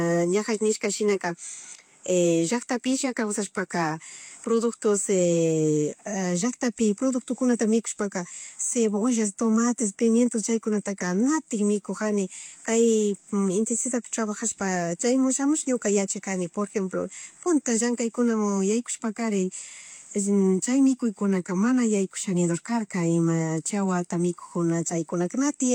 ñaja nishka shina shinaka llacktapisha kawsashpaka productos llacktapi productukunata miskushpaka cebollas tomates, pimientos chaykunataka natik mikujani kay inti sisa trabjashpa chaymun shamushpa ñuka yacharkani por ejemplo punta llankcaykunmun yaykushpakari chay mikuykunaka mana yaykusharidurkarka ima chawata mikujunaka chaykunaka nati